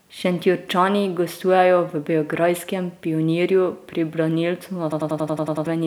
Šentjurčani gostujejo v beograjskem Pionirju pri branilcu naslova Crveni